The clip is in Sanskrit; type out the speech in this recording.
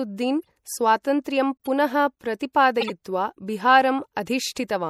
स्वातन्त्र्यं पुनः प्रतिपादयित्वा बिहारम् अधिष्ठितवान्।